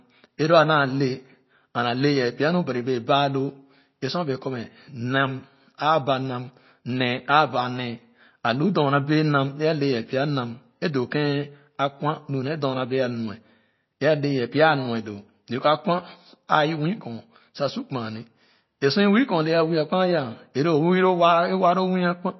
e loo a naa le and ale yɛ pya nu ban bee baa loo é sor bee kɔ me nam aa basam nee a ba nee alu doma bee nam é ale ye pya nam é doo kein a kwan lu nee dorna bee aluɛ é ale ye pya aluɛ doo doo kɔ a kwan aa ii nwii kɔn sa su kima nii é sor i mii kɔn le gaa wia kpan ya é loo wii lo waa lo mui